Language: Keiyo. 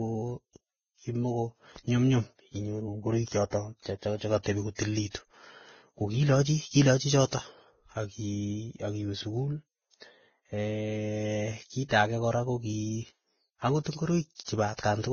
kimoko kimoko nyum yum inyoru ngoroik choto cha- cha chakatepi kotililitu, kokilachi kilachi chotok aki akiwe sukul kita ake kora koki ang'ot ingoroik chepa atkan tukul,